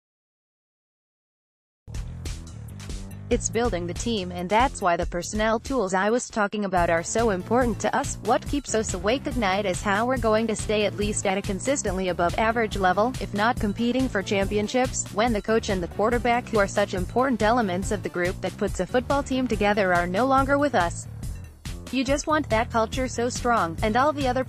it's building the team and that's why the personnel tools I was talking about are so important to us. What keeps us awake at night is how we're going to stay at least at a consistently above average level, if not competing for championships, when the coach and the quarterback who are such important elements of the group that puts a football team together are no longer with us. You just want that culture so strong, and all the other